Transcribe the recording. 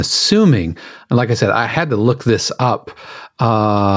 assuming. Like I said, I had to look this up um,